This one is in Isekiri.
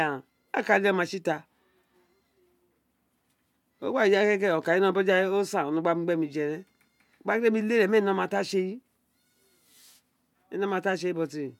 aghan aka lee oma tsi ita ó gba ya keke okan bojo o san ren ońo gba mu gbe mi je boja we mo ma gin di eemi lee ren mi éè nr óma ti o ka tse eyi